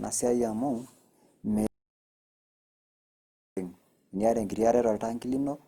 enasiai amu, oleng. Eniata enkiti are toltanki lino,